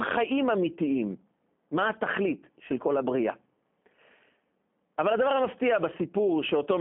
חיים אמיתיים, מה התכלית של כל הבריאה. אבל הדבר המפתיע בסיפור שאותו